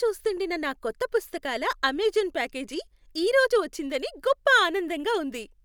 చూస్తూండిన నా కొత్త పుస్తకాల అమెజాన్ ప్యాకేజీ ఈ రోజు వచ్చిందని గొప్ప ఆనందంగా ఉంది.